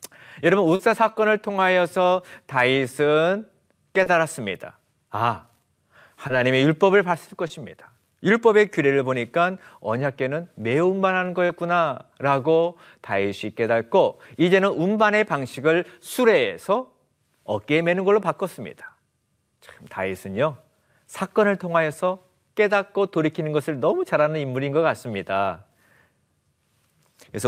여러분 우사 사건을 통하여서 다윗은 깨달았습니다. 아, 하나님의 율법을 봤을 것입니다. 율법의 규례를 보니까 언약궤는 매우 운반하는 거였구나라고 다윗이 깨닫고 이제는 운반의 방식을 수레에서 어깨에 매는 걸로 바꿨습니다. 참 다윗은요 사건을 통하여서 깨닫고 돌이키는 것을 너무 잘하는 인물인 것 같습니다. 그래서